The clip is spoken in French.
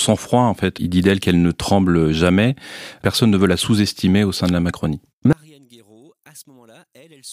sang-froid. En fait, il dit d'elle qu'elle ne tremble jamais. Personne ne veut la sous-estimer au sein de la Macronie. Marianne Guéraud, à ce moment-là, elle, elle